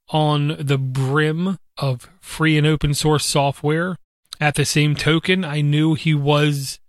on the brim of free and open source software. At the same token, I knew he was